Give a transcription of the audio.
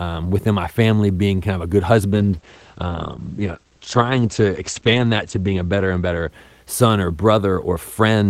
um, within my family, being kind of a good husband. Um, you know, trying to expand that to being a better and better son or brother or friend